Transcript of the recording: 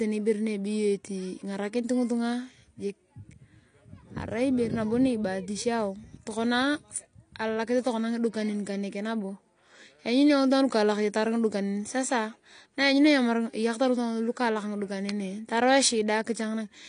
tani ihere nebeyo ingarakirut ngitunga. arai ibere babo nibatishao tokona alalakete ngidukanin kaneke lanyuni iyong ngitunga lukaalak ayatayaar ndikukanini. lanyuni